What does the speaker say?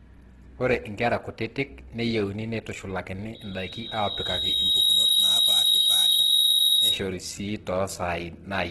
ore inkera kutitik neyieuni neitushulakini indaiki aapikaki impukunot naapaashipaasha neishori sii toosaai